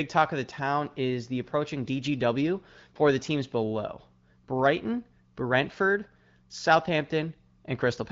talk of the town is the approaching DGW for the teams below Brighton, Brentford, Southampton, and Crystal